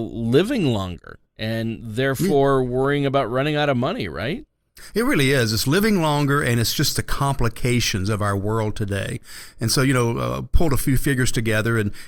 living longer and therefore worrying about running out of money, right? It really is. It's living longer, and it's just the complications of our world today. And so, you know, uh, pulled a few figures together, and